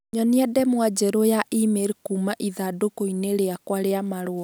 Nyonia ndemwa njerũ ya e-mail kuuma ithandũkũ-inĩ rĩakwa rĩa marũa.